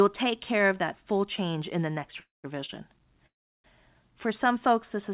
you'll take care of that full change in the next revision. For some folks, this